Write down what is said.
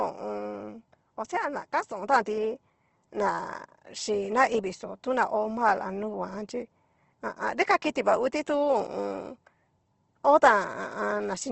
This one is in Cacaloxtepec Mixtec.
on. osea na kastontanti na. chin naivii xó tona o mal a nunguan, chi dikan kitii va nguti tu. ho o on. otan na ha a an. na xhini